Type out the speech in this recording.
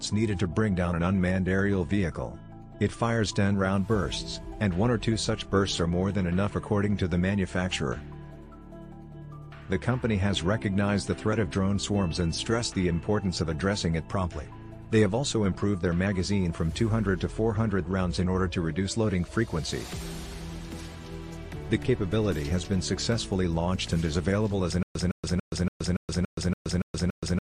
needed to bring down an unmanned aerial vehicle. It fires 10 round bursts, and one or two such bursts are more than enough according to the manufacturer. The company has recognized the threat of drone swarms and stressed the importance of addressing it promptly. They have also improved their magazine from 200 to 400 rounds in order to reduce loading frequency. The capability has been successfully launched and is available as an